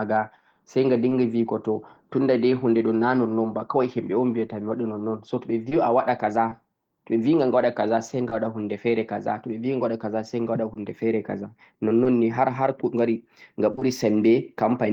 ga, say nga dinnga biyugo to tunda day huunde ɗo na nonnon ba kaway day himɓe un biyata mi waɗa nonnon, so to ɓe bi a waɗa ka za, to ɓe bi nga nga waɗa ka za say nga waɗa huunde feere ka za nonnon ni har har ko gari nga ɓuri sembe kampani